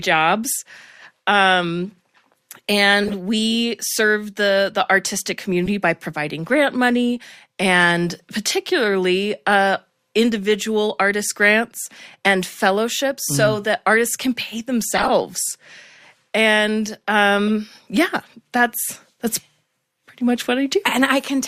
jobs. Um, and we serve the the artistic community by providing grant money and particularly uh, individual artist grants and fellowships mm-hmm. so mm. that artists can pay themselves and um, yeah that's that's pretty much what i do and i can